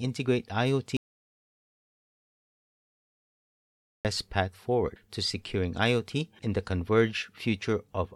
integrate IoT best path forward to securing IoT in the converged future of